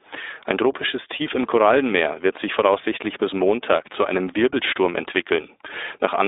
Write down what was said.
Ein tropisches Tief im Korallenmeer wird sich voraussichtlich bis Montag zu einem Wirbelsturm entwickeln. Nach